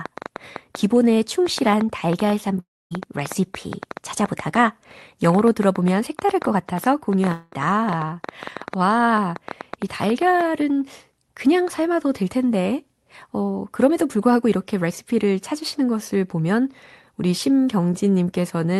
기본에 충실한 달걀 삶기 레시피 찾아보다가 영어로 들어보면 색다를 것 같아서 공유합니다. 와, 이 달걀은 그냥 삶아도 될 텐데, 어, 그럼에도 불구하고 이렇게 레시피를 찾으시는 것을 보면 우리 심경진님께서는